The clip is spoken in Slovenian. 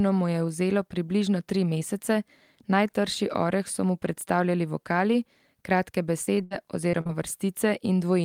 mu je vzelo približno tri mesece, najtrši oreh so mu predstavljali vokali, kratke besede oziroma vrstice in